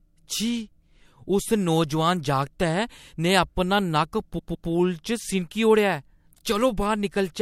छी! उस नौजवान जागतै ने अपना नक्क पूल च सिनकी ओड़ेआ ऐ। चलो बाह्‌र निकलचै।